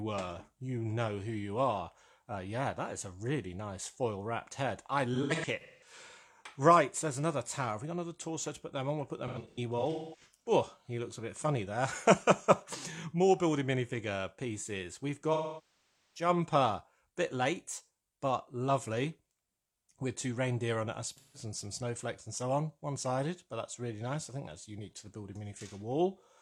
were, you know who you are. Uh, yeah, that is a really nice foil wrapped head. I like it. Right, there's another tower. Have we got another torso to put them on? We'll put them on Ewald. Oh, he looks a bit funny there. More building minifigure pieces. We've got jumper. Bit late, but lovely. With two reindeer on it, I suppose, and some snowflakes and so on. One-sided, but that's really nice. I think that's unique to the building minifigure wall.